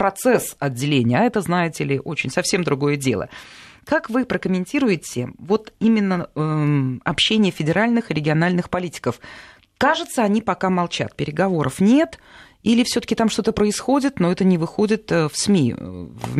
процесс отделения. А это, знаете ли, очень совсем другое дело. Как вы прокомментируете вот именно э, общение федеральных и региональных политиков? Кажется, они пока молчат, переговоров нет, или все-таки там что-то происходит, но это не выходит э, в СМИ, э, в